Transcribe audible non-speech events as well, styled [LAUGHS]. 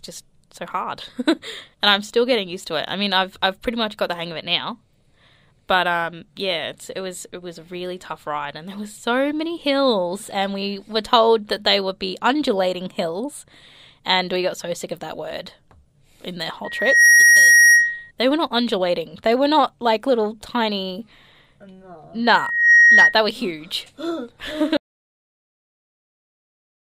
just so hard, [LAUGHS] and I'm still getting used to it. I mean, I've I've pretty much got the hang of it now, but um, yeah, it was it was a really tough ride, and there were so many hills, and we were told that they would be undulating hills, and we got so sick of that word in the whole trip because they were not undulating. They were not like little tiny. No. Nah, nah, they were huge. [GASPS] down.